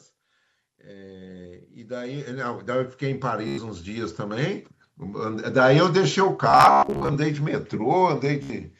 É, e daí, não, daí eu fiquei em Paris uns dias também. And- Daí eu deixei o carro, andei de metrô, andei de,